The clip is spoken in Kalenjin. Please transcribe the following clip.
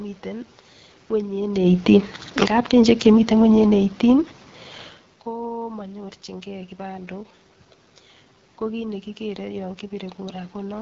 chemiten ngweny en eighteen ngap kenyishek chemi ngweny en eighteen komonyorjingee kipandok kokit nekikere yon kibire kura konon,